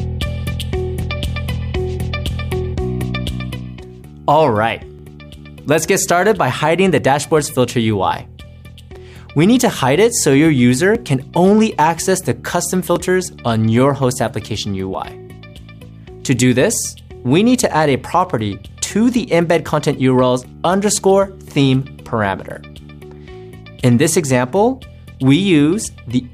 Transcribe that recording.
All right, let's get started by hiding the dashboard's filter UI. We need to hide it so your user can only access the custom filters on your host application UI. To do this, we need to add a property to the embed content URLs underscore theme parameter. In this example, we use the